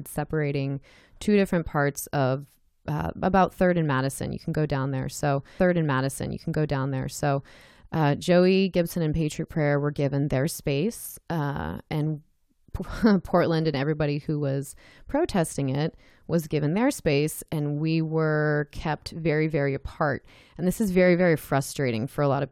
separating two different parts of uh, about third and Madison. You can go down there. So uh, Joey Gibson and Patriot Prayer were given their space, uh, and Portland and everybody who was protesting it was given their space, and we were kept very, very apart. And this is very, very frustrating for a lot of